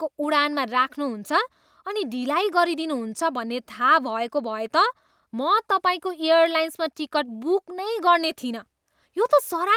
उडानमा राख्नुहुन्छ अनि ढिलाइ गरिदिनुहुन्छ भन्ने थाहा भएको भए त म तपाईँको एयरलाइन्समा टिकट बुक नै गर्ने थिइनँ। यो त